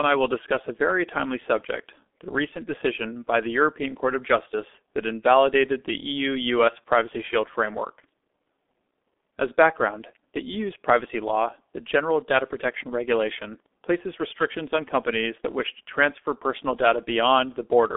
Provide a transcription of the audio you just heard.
and I will discuss a very timely subject the recent decision by the European Court of Justice that invalidated the EU US Privacy Shield framework. As background, the EU's privacy law, the General Data Protection Regulation, places restrictions on companies that wish to transfer personal data beyond the borders